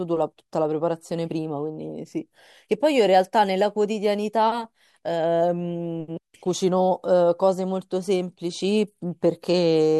tu, la- tutta la preparazione prima, quindi sì. E poi io in realtà nella quotidianità ehm, cucino eh, cose molto semplici mh, perché